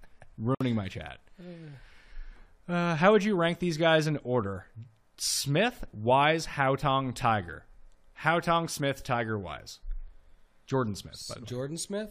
Ruining my chat. Uh, how would you rank these guys in order? Smith, Wise, Haotong, Tiger. Haotong, Smith, Tiger, Wise. Jordan Smith. Jordan Smith,